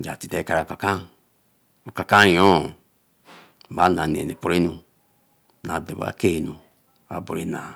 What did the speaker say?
titen a kayo kakan, ekakanyen mai nenu operanu adoba kenu abon naa